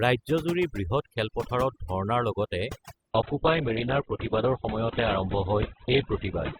ৰাজ্যজুৰি বৃহৎ খেলপথাৰত ধৰ্ণাৰ লগতে অক্যুপাই মেৰিনাৰ প্ৰতিবাদৰ সময়তে আৰম্ভ হয় এই প্ৰতিবাদ।